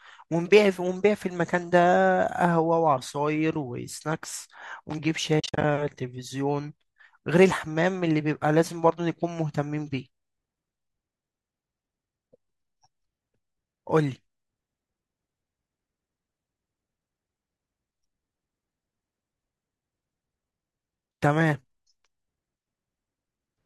ونبيع في ونبيع في المكان ده قهوة وعصاير وسناكس ونجيب شاشة تلفزيون غير الحمام اللي بيبقى لازم برضه نكون مهتمين بيه قولي تمام